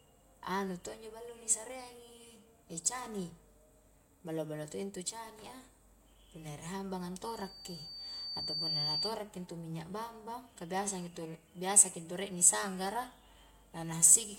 anu to injo ballo ni sareangi cani ballo-ballo to intu cani a punna ere hambang antoraki atau punna na toraki intu minyak bambang ka biasa biasa ki intu rie ni sanggara, na-na hassiki